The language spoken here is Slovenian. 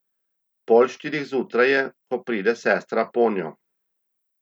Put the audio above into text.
Pol štirih zjutraj je, ko pride sestra ponjo.